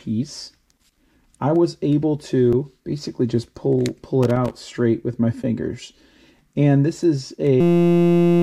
handpiece, I was able to basically just pull pull it out straight with my fingers. And this is a, shipping